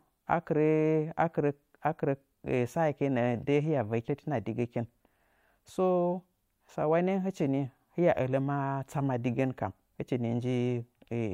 a kɨrə akɨrə a kɨrə sa e kɨə nə'ə də'ə hiya vəkin tətin a di gəkin. So sawanenyi ceni hiya ələ maa tsama digən kam hɨchi nii nji